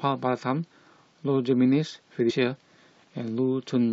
Gopal Baratham Low Jimenez Felicia and Loo Choon